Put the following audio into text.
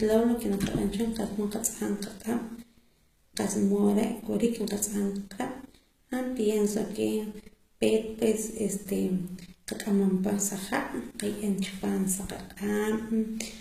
loo' lo ke naak aqa'aram cha han qa'sa mood nqatz'ajam qaq'ab' qa'sa mood re' kurik nqatz'ajam qaq'ab' han pienso ke peet pues este nqak'amam pa sa ha' nqaye'em chi paam sa qaq'ab'